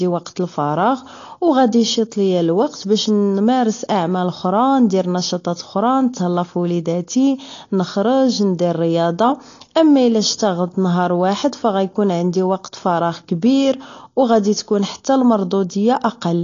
وقت الفراغ و غادي اشيط ليا الوقت باش نمارس اعمال خرى ندير نشاطات خرى نتهلا فوليداتي نخرج ندير الرياضة اما الا اشتغلت نهار واحد فغيكون عندي وقت فراغ كبير و غادي تكون حتى المردودية اقل